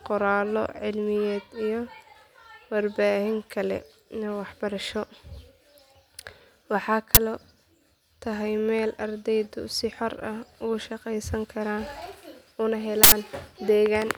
qoraallo cilmiyeed iyo warbaahin kale oo waxbarasho. Waxay kaloo tahay meel ardaydu si xor ah ugu shaqaysan karaan una helaan degaan